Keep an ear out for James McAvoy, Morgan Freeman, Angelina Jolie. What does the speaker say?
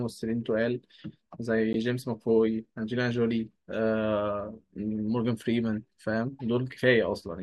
ممثلين تقال زي جيمس ماكفوي انجلينا جولي آه مورجان فريمان فاهم دول كفايه اصلا